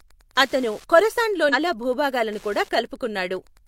అతను ఖొరాసన్లోని చాలా భూభాగాలను కూడా కలుపుకున్నాడు.